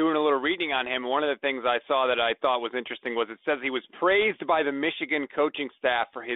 doing a little reading on him. One of the things I saw that I thought was interesting was it says he was praised by the Michigan coaching staff for his